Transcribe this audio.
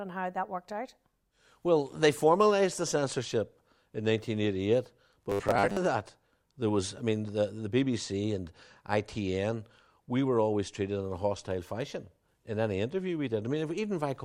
and how that worked out? Well, they formalised the censorship in 1988, but prior to that, there was, I mean, the, the BBC and ITN, we were always treated in a hostile fashion in any interview we did. I mean, if, even if I